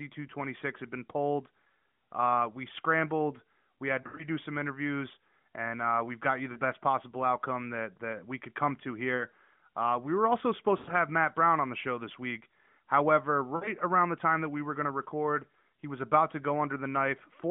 226 had been pulled, uh, we scrambled. We had to redo some interviews and uh, we've got you the best possible outcome that that we could come to here. Uh, we were also supposed have Matt Brown on the show this week. However, right around the time that we were going to record, he was about to go under the knife for